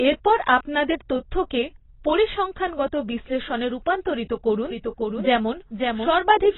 এরপর আপনাদের তথ্যকে পরিসংখ্যানগত বিশ্লেষণে রূপান্তরিত করুন, যেমন সর্বাধিক